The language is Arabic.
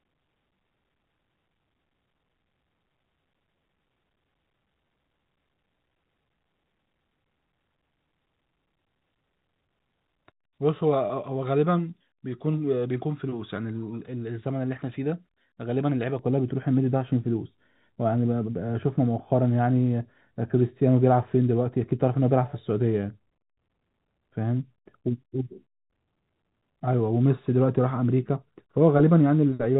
بص هو هو غالبا بيكون بيكون فلوس يعني ال- ال- الزمن اللي احنا فيه ده غالبا اللعيبه كلها بتروح النادي ده عشان فلوس ويعني ب- ب- شفنا مؤخرا يعني كريستيانو بيلعب فين دلوقتي اكيد تعرف انه بيلعب في السعوديه يعني. فاهم و... و... ايوه وميسي دلوقتي راح امريكا فهو غالبا يعني اللعيبه